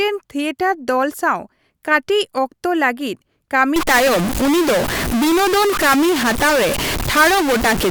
theatre ᱫᱚᱞ ᱥᱟᱸᱣ ᱠᱟᱹᱴᱤᱪ ᱚᱠᱛᱮ ᱞᱟᱹᱜᱤᱫ ᱠᱟᱹᱢᱤ ᱛᱟᱭᱚᱢ ᱩᱱᱤ ᱫᱚ ᱵᱤᱱᱳᱫᱚᱱ ᱠᱟᱹᱢᱤ ᱦᱟᱛᱟᱣᱮ ᱴᱷᱟᱲᱜᱚᱴᱟ